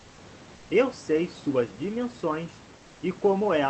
Eu sei suas dimensões e como